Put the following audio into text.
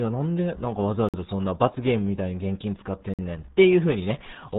いや、なんで、なんかわざわざそんな罰ゲームみたいに現金使ってんねんっていう風にね、思